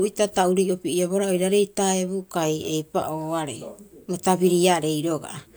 ta urii'opi'ebohara oiraarei taebu kai eipa'ooare. Bo tabiriarei roga'a.